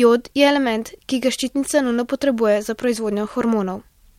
Jod je element, ki ga ščitnica nujno potrebuje za proizvodnjo hormonov.